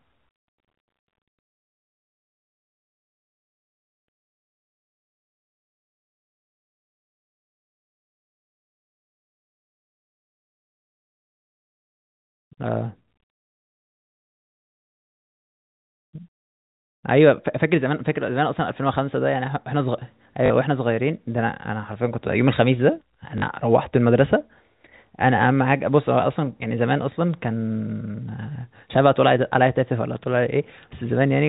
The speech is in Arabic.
اه ايوه ف- فاكر زمان فاكر زمان اصلا 2005 ده يعني احنا صغير ايوه واحنا صغيرين ده انا انا حرفيا كنت يوم الخميس ده انا روحت المدرسه انا اهم حاجه بص هو اصلا يعني زمان اصلا كان مش عارف هتقول عليا عليا تافه ولا هتقول عليا ايه بس زمان يعني